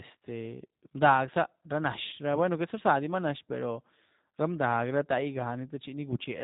este mdahg záh, ra nazh, bueno queityza rzadimaa na zh pero ra mdahg, ra ndaiganí techi ichucherumaní